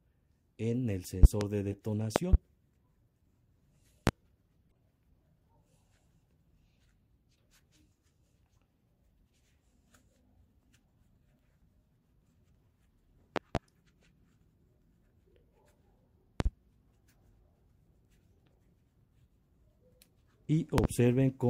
en el sensor de detonación y observen